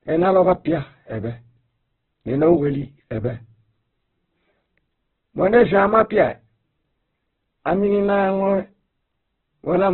enaloġapie, eḃe, nénauġali eḃe. Monefiamiapia, amininaloe wala